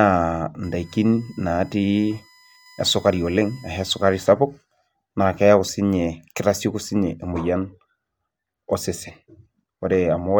naa indaiki naatii esukari oleng ashu esukari sapuk naa keyau siininye, kitasieku siininye emwoyian osese. Ore amu